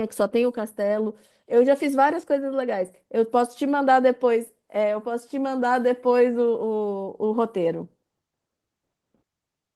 que só tem o castelo. Eu já fiz várias coisas legais. Eu posso te mandar depois. é, eu posso te mandar depois o, o, o roteiro.